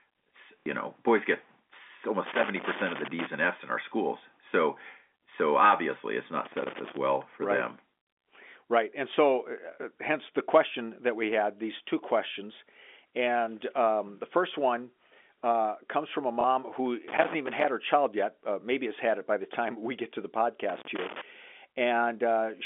you know, boys get almost 70% of the D's and F's in our schools. So, so obviously it's not set up as well for right. them. Right. And so, uh, hence the question that we had, these two questions. And um, the first one uh, comes from a mom who hasn't even had her child yet, uh, maybe has had it by the time we get to the podcast here. And uh,